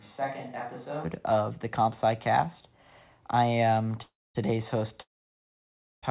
second episode of the CompSciCast. I am today's host,